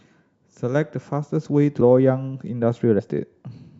select the fastest way to Loyang Industrial Estate